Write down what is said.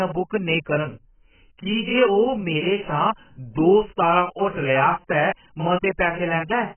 Book नेईं करङ की जे ओह् मेरे शा दो-सितारा होटलें आस्तै मते पैसे लैंदा ऐ ।